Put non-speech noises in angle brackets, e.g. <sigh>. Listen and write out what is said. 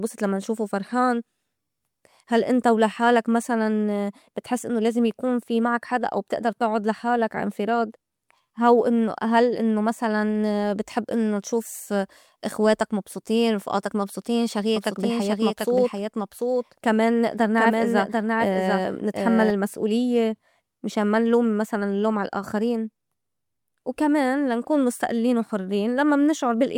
مننبُسط لمّا نشوفو فرحان؟ هل إنت ولحالك مسلاً بتحس إنّو لازم يكون في معك حدا أو بتئدر تُعُّد لحالك عا إنفراد؟ هاو- إنّو- هل إنّو مسلاً بتحب إنّو تشوف إخواتك مبسوطين؟ رفئاتك مبسوطين؟ شريكك بالحياة مبسوط؟ كمان نئدر نعرف إذا <hesitation> منتحمّل المسؤوليّة مِشان ما نلوم مسلاً اللّوم عالآخرين وكمان لا نكون مُستئلّين وحرّين لمّا منشعُر